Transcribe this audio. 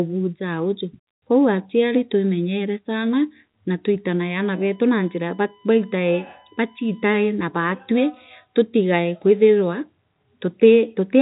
kubujaa uju kou achiara twiimenyere sana na twitanae aana beetu na njira ba baitae bachitae na batwi tutigae kwithirwa tuti